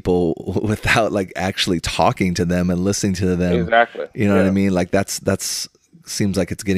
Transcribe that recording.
people without like actually talking to them and listening to them. Exactly. You know yeah. what I mean? Like that's that's seems like it's getting